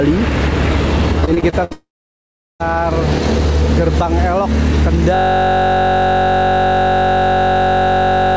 ini kita sekitar gerbang elok Kendal